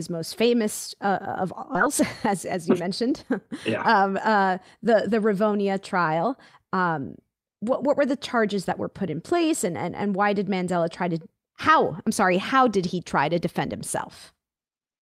most famous uh, of of trials, as as you mentioned, yeah. um, uh, the the Rivonia trial. Um, what what were the charges that were put in place, and and and why did Mandela try to? How I'm sorry, how did he try to defend himself?